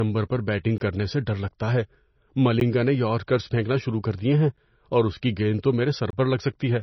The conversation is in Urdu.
نمبرپر بیٹنگ کرنے سے ڈر لگتا ہے۔ ملنگا نے یارکرز پھینکنا شروع کر دیے ہیں اور اس کی گیند تو میرے سر پر لگ سکتی ہے۔